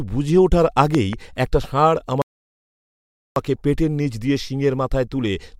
বুঝে ওঠার আগেই একটা ষাঁঢ় আমাকে পেটের নীচ দিয়ে শিংয়ের মাথায় তুলে